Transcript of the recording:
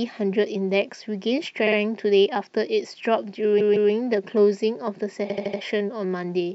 Hundred Index regained strength today after its drop during the closing of the session on Monday